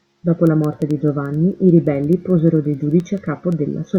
Dopo la morte di Giovanni, i ribelli posero dei giudici a capo della